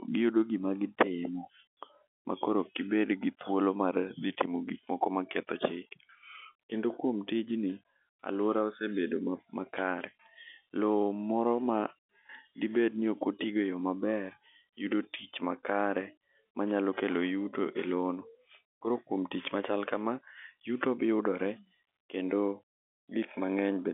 giyudo gima gitimo makoro ok gibed gi thuolo mar dhi timo gik moko maketho chik. Kendo kuom tijni, alwora osebedo makare. Lowo moro ma dibed ni ok otigo e yo maber, yudo tich makare manyalo kelo yuto e lowo. Koro kuom tich maka, yuto yudore kendo gik mang'eny bende